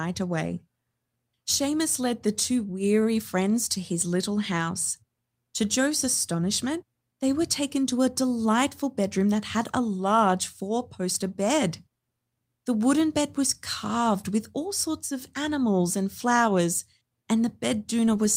right away. Seamus led the two weary friends to his little house. To Jo's astonishment, they were taken to a delightful bedroom that had a large four poster bed. The wooden bed was carved with all sorts of animals and flowers, and the bed was